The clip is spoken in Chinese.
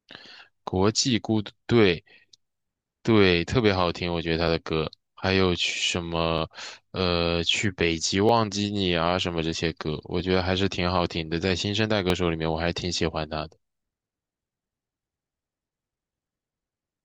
国际孤独队，对对，特别好听，我觉得他的歌。还有去什么呃去北极忘记你啊什么这些歌，我觉得还是挺好听的。在新生代歌手里面，我还挺喜欢他的。